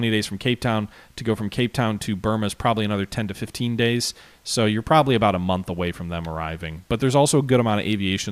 days from Cape Town. To go from Cape Town to Burma is probably another 10 to 15 days. So you're probably about a month away from them arriving. But there's also a good amount of aviation